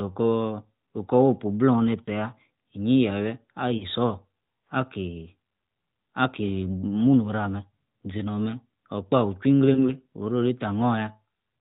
kor wapu-blon neh-tse tah, inyi yawie, ayisor, akii, aki muorah-mes zi-nomeh, okpa wii chwur glein glein. orori tali nyor yah,